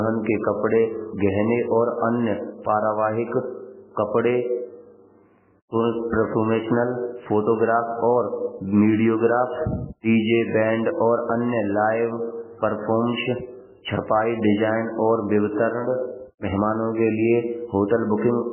दुल्हन के कपड़े, गहने और अन्य परिवाहिक कपड़े और प्रोफेशनल फोटोग्राफ और वीडियोग्राफ, डीजे, बैंड और अन्य लाइव परफॉर्मेंस छपाई डिजाइन और वितरण। मेहमानों के लिए होटल बुकिंग